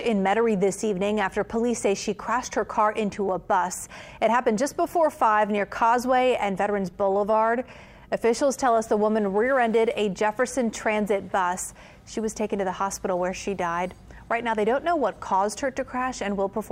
in Metairie this evening after police say she crashed her car into a bus. It happened just before 5 near Causeway and Veterans Boulevard. Officials tell us the woman rear-ended a Jefferson Transit bus. She was taken to the hospital where she died. Right now, they don't know what caused her to crash and will perform